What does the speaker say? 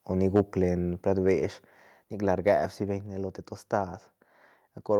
ni guc len plat behs nic la rgeb sibeñ lo te tostad gal cor